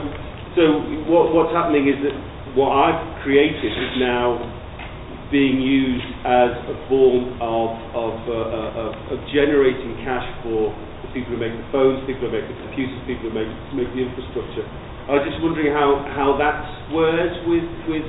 so what, what's happening is that what I've created is now being used as a form of, of, uh, uh of, of generating cash for the people who make the phones, people who make the computers, people who make, make the infrastructure. I was just wondering how, how that squares with, with